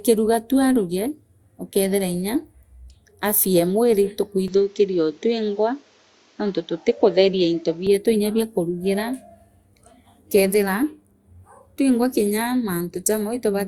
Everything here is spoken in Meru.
arikiruga tu aruge ukethire inga afya ee mwere itikuithikiria oo twirgwa noontu tuti kutheria into bieti vya bia kurugira likethire twingwa kinya mantrhi jamwe ithibiti